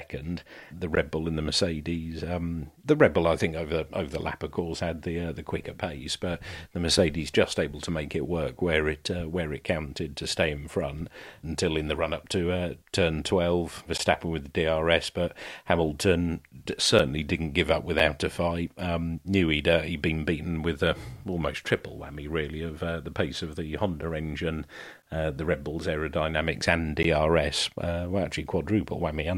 second. The Red Bull and the Mercedes, um, the Red Bull, I think over over the lap, of course, had the uh, the quicker pace, but the Mercedes just able to make it work where it uh, where it counted to stay in front until in the run up to uh, turn 12, Verstappen with the DRS, but Hamilton d- certainly didn't give up without a fight. Um, knew he'd, uh, he'd been beaten with a uh, almost triple whammy really of uh, the pace of the Honda engine uh, the Red Bull's aerodynamics and DRS uh, actually quadruple whammy and